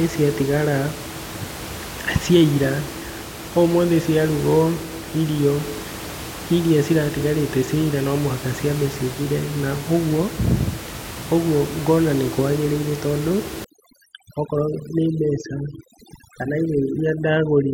nĩciatigara cia ira, ũmũthĩ ciarugwo irio iria ciratigarĩte cia ira no mũhaka ciambe cithire na ũguo, ũguo ngona nĩkwagĩrĩire tondũ okorwo nĩ mbeca kana irio iria ndagũrire